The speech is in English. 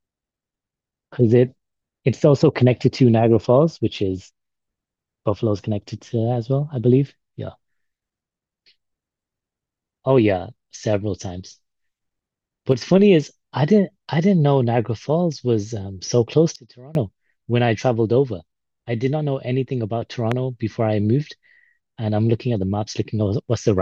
because it it's also connected to Niagara Falls, which is Buffalo's connected to that as well, I believe. Yeah. Oh yeah, several times. What's funny is I didn't I didn't know Niagara Falls was um, so close to Toronto when I traveled over. I did not know anything about Toronto before I moved, and I'm looking at the maps, looking at what's